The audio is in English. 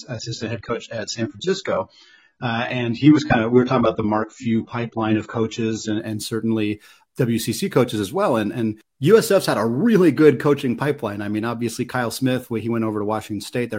assistant head coach at San Francisco. Uh, and he was kind of, we were talking about the Mark Few pipeline of coaches, and, and certainly WCC coaches as well. And and USF's had a really good coaching pipeline. I mean, obviously Kyle Smith, when he went over to Washington State, they're